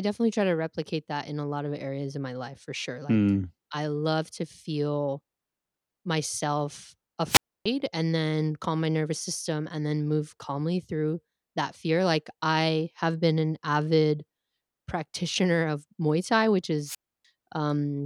definitely try to replicate that in a lot of areas in my life for sure like mm. i love to feel myself afraid and then calm my nervous system and then move calmly through that fear. Like I have been an avid practitioner of Muay Thai, which is um